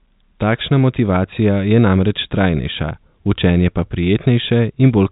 Takšna motivacija je namreč trajnejša, učenje pa prijetnejše in bolj